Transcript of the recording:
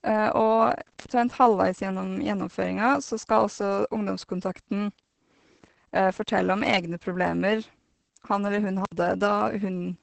Og omtrent halvveis gjennom gjennomføringa så skal også ungdomskontakten fortelle om egne problemer han eller hun hadde da hun